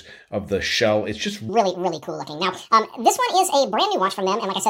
of the shell. It's just really, really cool looking. Now, um, this one is a brand new watch from them. And like I said,